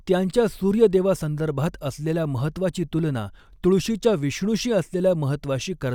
त्यांच्या सूर्यदेवासंदर्भात असलेल्या महत्त्वाची तुलना तुळशीच्या विष्णूशी असलेल्या महत्त्वाशी